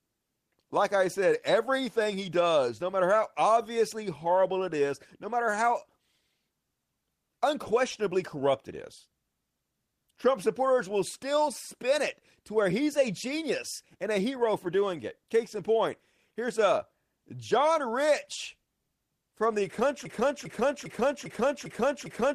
Like I said, everything he does, no matter how obviously horrible it is, no matter how unquestionably corrupt it is, Trump supporters will still spin it to where he's a genius and a hero for doing it. Case in point, here's a John Rich from the country duo,